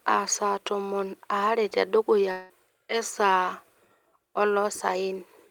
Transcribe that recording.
aa saa tomon aare tedukuya ee saa ee olosayen